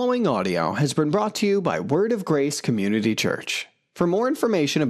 following audio has been brought to you by Word of Grace Community Church. For more information